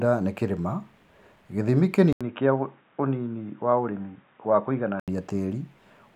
nĩ kĩrĩma, gĩthimi kĩnini kĩa unini wa ũrĩmi wa kũiganania tĩri